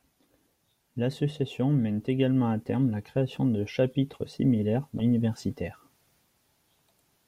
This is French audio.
L'association mène également à terme la création de chapitres similaires dans universitaires.